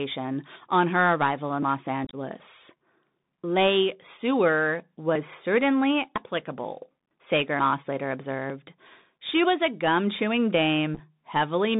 station on her arrival in Los Angeles. Lay Sewer was certainly applicable, Sagor Maas later observed. She was a gum chewing dame, heavily